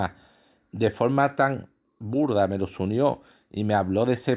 de forma tan burda, me los unió y me habló de ese